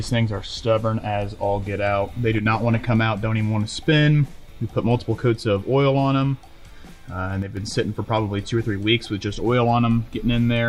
things are stubborn as all get out. They do not want to come out, don't even want to spin. We put multiple coats of oil on them. Uh, and they've been sitting for probably two or three weeks with just oil on them getting in there